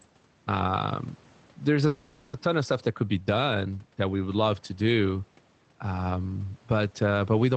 um, there's a ton of stuff that could be done that we would love to do um, but uh, but we don't